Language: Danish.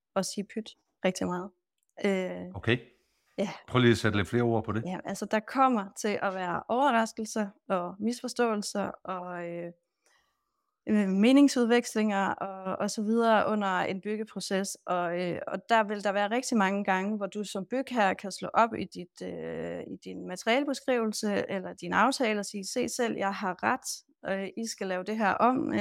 at sige pyt rigtig meget. Øh, okay. Ja. Prøv lige at sætte lidt flere ord på det. Ja, altså der kommer til at være overraskelser og misforståelser og øh, Øh, meningsudvekslinger og, og så videre under en byggeproces. Og, øh, og der vil der være rigtig mange gange, hvor du som bygherre kan slå op i, dit, øh, i din materialebeskrivelse eller din aftale og sige, se selv, jeg har ret, øh, I skal lave det her om,